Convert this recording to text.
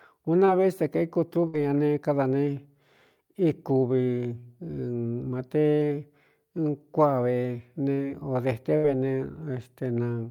un naveé ste kēé kutúꞌva ña ne káda ne íkuvi māte ɨn kuā ve ne o dēteé vene éste na